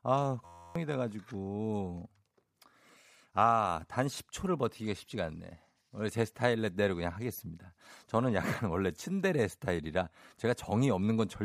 아, 걱정이 돼가지고. 아, 단 10초를 버티기가 쉽지가 않네. 원래 제 스타일대로 그냥 하겠습니다. 저는 약간 원래 츤데레 스타일이라 제가 정이 없는 건 절대